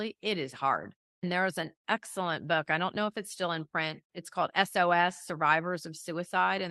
it is hard. And there is an excellent book. I don't know if it's still in print. It's called SOS Survivors of Suicide. And